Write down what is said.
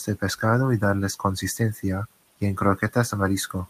de pescado y darles consistencia, y en croquetas de marisco.